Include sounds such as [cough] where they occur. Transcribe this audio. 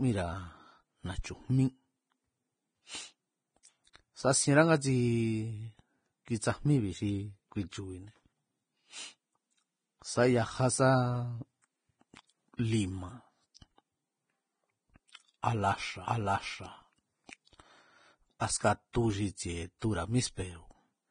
kúnímíra̱ na̱chu̱ jmí, [noise] sasienra ngátsi kui tsajmíbi̱ kui chu̱bi̱, [noise] sá yaja sa lima̱, alaxa̱, askan tu si tsie tura̱ líspe̱ro̱